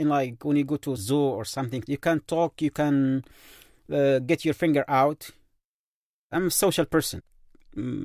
in like when you go to a zoo or something? You can talk, you can uh, get your finger out. I'm a social person. Mm,